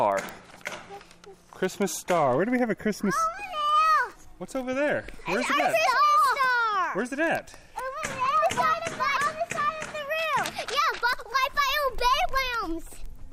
Christmas, Christmas star. Where do we have a Christmas? Oh, What's over there? Where's it at? Where's it at? Over there. On the, side of, the room. Yeah, but right by old bedrooms.